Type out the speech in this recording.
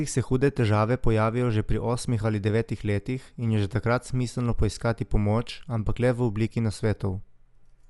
se hude težave pojavijo že pri osmih ali devetih letih in je že takrat smiselno poiskati pomoč, ampak le v obliki nasvetov.